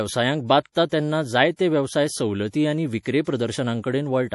वेवसायांकबादता तेन्ना जायते वेवसाय सवलती आनी विक्रे प्रदर्शनांकडेन वळटात.